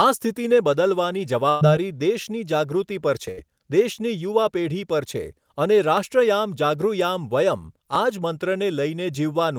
આ સ્થિતિને બદલવાની જવાબદારી દેશની જાગૃતિ પર છે, દેશની યુવા પેઢી પર છે અને રાષ્ટ્રયામ જાગૃયામ વયં, આ જ મંત્રને લઈને જીવવાનું